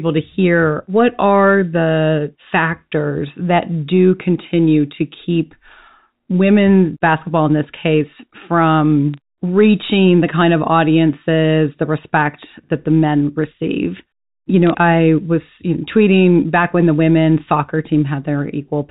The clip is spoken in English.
to hear what are the factors that do continue to keep women basketball in this case from reaching the kind of audiences, the respect that the men receive? You know, I was you know, tweeting back when the women's soccer team had their equal